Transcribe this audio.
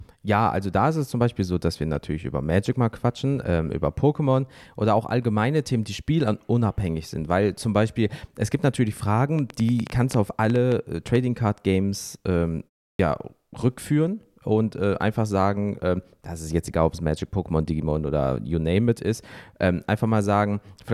Ja, also da ist es zum Beispiel so, dass wir natürlich über Magic mal quatschen, ähm, über Pokémon oder auch allgemeine Themen, die unabhängig sind. Weil zum Beispiel, es gibt natürlich Fragen, die kannst du auf alle äh, Trading Card Games ähm, ja, rückführen und äh, einfach sagen, ähm, das ist jetzt egal, ob es Magic, Pokémon, Digimon oder you name it ist, ähm, einfach mal sagen,